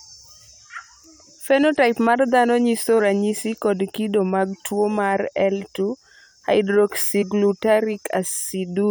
phenotype mar dhano nyiso ranyisi kod kido mag tuwo mar L 2 hydroxyglutaric aciduria.